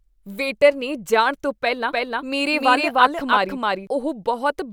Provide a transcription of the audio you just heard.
Waiter ਨੇ ਜਾਣ ਤੋਂ ਪਹਿਲਾਂ ਮੇਰੇ ਵੱਲ ਅੱਖ ਮਾਰੀ। ਉਹ ਬਹੁਤ